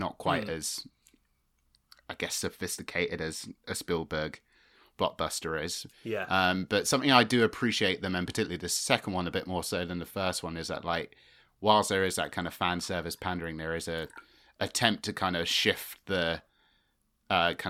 not quite mm. as, I guess, sophisticated as a Spielberg blockbuster is. Yeah. Um, but something I do appreciate them, and particularly the second one a bit more so than the first one, is that like, whilst there is that kind of fan service pandering, there is a attempt to kind of shift the uh, kind